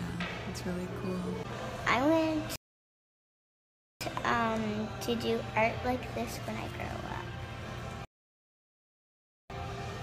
Yeah, it's really cool. I want um, to do art like this when I grow up.